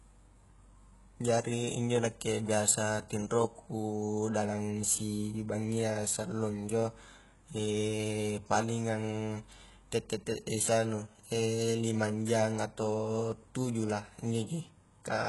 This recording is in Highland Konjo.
jari injo nakke biasa tinroku dalam sibangia siallo injo palingang tette-tet sianu limang jang atau tuju lah, injoji kah